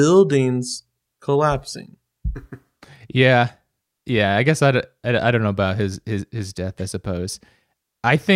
building's collapsing. Yeah, yeah. I guess I, I, I don't know about his his his death. I suppose. I